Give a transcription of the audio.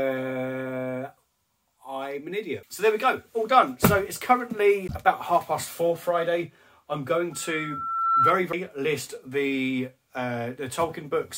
uh, I'm an idiot. So there we go, all done. So it's currently about half past four Friday. I'm going to very, very quickly list the uh, the Tolkien books